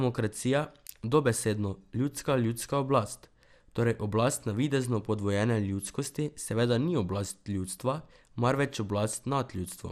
demokracija, dobesedno, ljudska ljudska oblast, torej oblast navidezno podvojene ljudskosti seveda ni oblast ljudstva, marveč oblast nad ljudstvom.